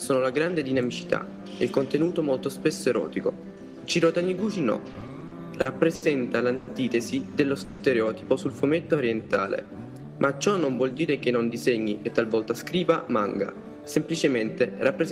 sono la grande dinamicità e il contenuto molto spesso erotico. Chiro Taniguchi no, rappresenta l'antitesi dello stereotipo sul fumetto orientale, ma ciò non vuol dire che non disegni e talvolta scriva manga, semplicemente rappresenta